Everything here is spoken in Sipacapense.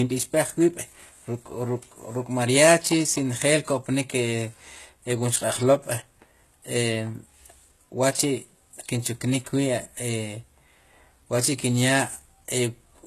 b'ixb'ej wiib' ruk' maariachi si njel ko'pnik wu wxq'alob' e wa'chi' kinchuknik wi' wa'chi' kinyaa